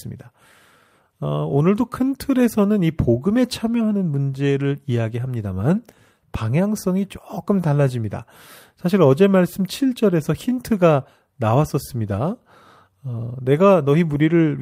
어, 오늘도 큰 틀에서는 이 복음에 참여하는 문제를 이야기합니다만 방향성이 조금 달라집니다. 사실 어제 말씀 7절에서 힌트가 나왔었습니다. 어, 내가 너희 무리를